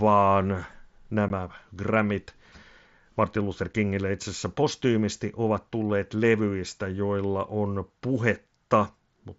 vaan nämä Grammit – Martin Luther Kingille itse asiassa postyymisti ovat tulleet levyistä, joilla on puhetta, mutta